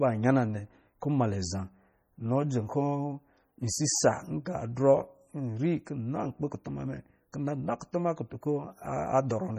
ba yana nnɛ kɔ̄ nmalɛ zan nɔ jɛ kɔ̄ isisa nka drɔ nri kɔ̄ nna nkpi kutuma mɛ kɔ̄ nna na kutuma kutu kɔ̄ a dɔrɔ nnɛ